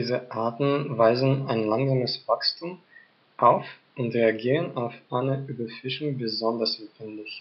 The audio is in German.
Diese Arten weisen ein langsames Wachstum auf und reagieren auf eine Überfischung besonders empfindlich.